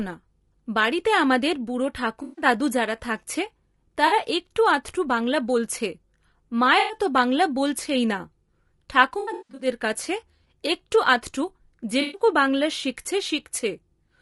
বাড়িতে আমাদের বুড়ো ঠাকুমা দাদু যারা থাকছে তারা একটু আধটু বাংলা বলছে মায়েরা তো বাংলা বলছেইনা ঠাকুমা দাদুদের কাছে একটু আধটু যেটুকু বাংলা শিখছে শিখছে